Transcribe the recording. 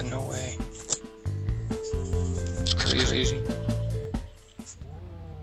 no way. It's crazy.